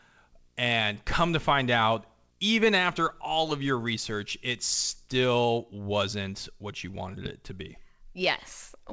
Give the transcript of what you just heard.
and come to find out, even after all of your research, it still wasn't what you wanted it to be? Yes.